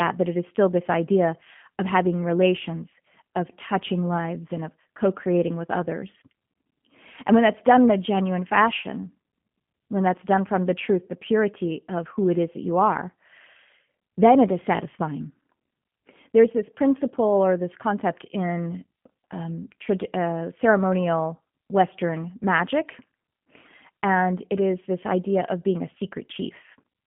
that, but it is still this idea of having relations, of touching lives, and of co creating with others. And when that's done in a genuine fashion, when that's done from the truth, the purity of who it is that you are, then it is satisfying there's this principle or this concept in um, tra- uh, ceremonial Western magic, and it is this idea of being a secret chief.